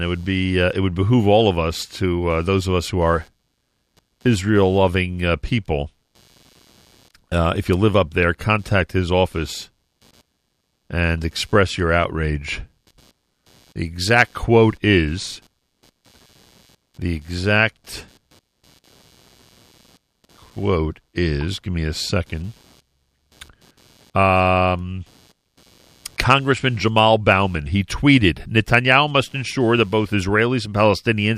it would be uh, it would behoove all of us to uh, those of us who are Israel loving uh, people. Uh, if you live up there, contact his office and express your outrage. The exact quote is the exact quote is give me a second. Um, Congressman Jamaal Bowman. He tweeted Netanyahu must ensure that both Israelis and Palestinians